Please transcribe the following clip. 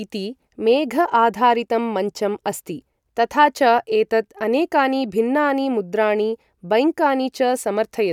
इति मेघ आधारितं मञ्चम् अस्ति, तथा च एतत् अनेकानि भिन्नानि मुद्राणि, बैंकानि च समर्थयति